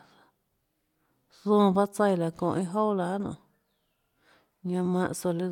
zona pahâ tsaíã laãçónhã iã jouà laã nonê ñanã mánhã soledad